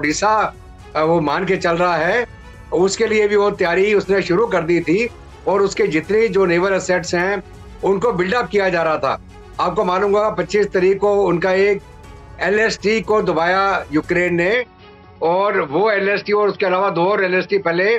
ओडिशा वो मान के चल रहा है उसके लिए भी वो तैयारी उसने शुरू कर दी थी और उसके जितने जो नेवल असेट्स हैं उनको बिल्डअप किया जा रहा था आपको मालूम होगा पच्चीस तारीख को उनका एक एल को दबाया यूक्रेन ने और वो एल और उसके अलावा दो और एल पहले